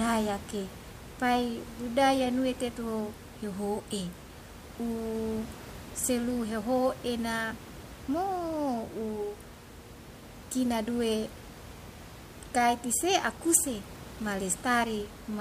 budaya ke pai budaya nuwetetu yoho'e u selu heho'ena mo u kina duwe kaiti se akuse malestari